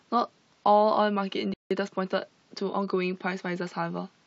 not all oil market indicators pointed to ongoing price rises however